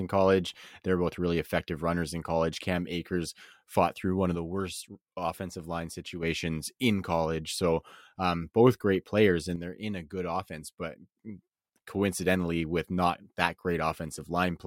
in college. They're both really effective runners in college. Cam Akers fought through one of the worst offensive line situations in college. So, um, both great players, and they're in a good offense, but coincidentally, with not that great offensive line